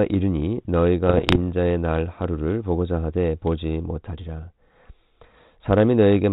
이르니 너희가 인자의 날 하루를 보고자 하되 보지 못하리라. 사람이 너에게